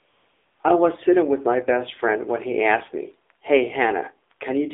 I was sitting with my best friend when he asked me, "Hey Hannah, can you